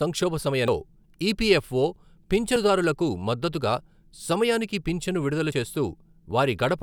సంక్షోభ సమయంలో ఇపిఎఫ్ఓ పింఛనుదారులకు మద్దతుగా సమయానికి పింఛను విడుదల చేస్తూ, వారి గడపకు